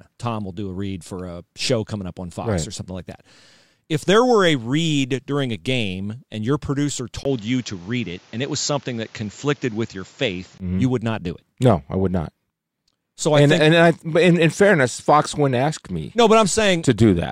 of. Tom will do a read for a show coming up on Fox right. or something like that. If there were a read during a game and your producer told you to read it and it was something that conflicted with your faith, mm-hmm. you would not do it. No, I would not. So I and, think, and I, in, in, fairness, Fox wouldn't ask me. No, but I'm saying to do that